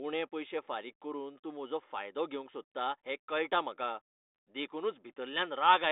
उणे पयशे फारीक करून तूं म्हजो फायदो घेवंक सोदता हें कळटा म्हाका. देखूनच भितल्ल्यान राग